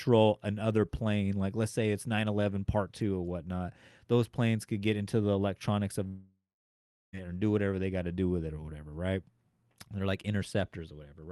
control another plane like let's say it's 911 part 2 or whatnot those planes could get into the electronics of it or do whatever they got to do with it or whatever right they're like interceptors or whatever